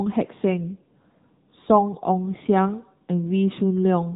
Heck Sing Song Ong Siang and Wee Shoo Leong